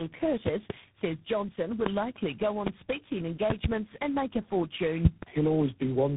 Curtis says Johnson will likely go on speaking engagements and make a fortune. He'll always be